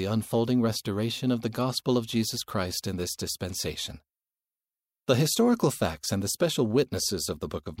unfolding restoration of the gospel of Jesus Christ in this dispensation. The historical facts and the special witnesses of the Book of